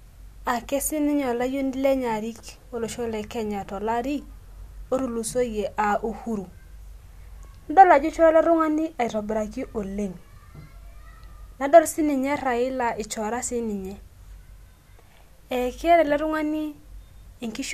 ake sii ninye olayioni lenye arik tolari otulusoyie aa uhuru, nidol ajo ishora ele tung'aani aitobiraki oleng, nadol sii ninye Raila ishora sii ninye, keeta ele tung'ani